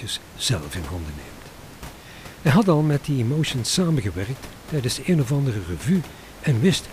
zelf in handen neemt. Hij had al met die Emotions samengewerkt tijdens een of andere revue en wist